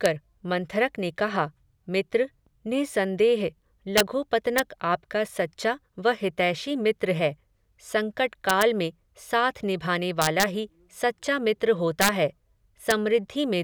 मंथरक ने कहा, मित्र, निःसंदेह, लघुपतनक आपका सच्चा व हितैषी मित्र है. संकट काल में, साथ निभानेवाला ही, सच्चा मित्र होता है. समृद्धि में